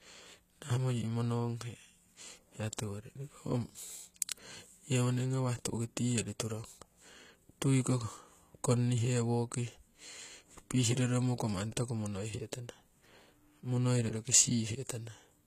nohamo yii mononghe hiya tiwori ong yewoning ngawah tu'ki tiyori turong, tuiko kongnihe woki pihroromoko manni toku monoihe tana monoiro roki sihihetana.